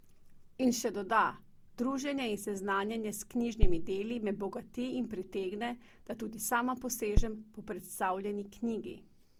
In še doda: "Druženje in seznanjenje s knjižnimi deli me bogati in pritegne, da tudi sama posežem po predstavljeni knjigi.